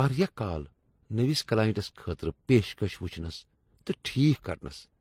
واریاہ کال نٔوس کلاینٛٹس خٲطرٕ پیشکش وٕچھنس تہٕ ٹھیک کرنس۔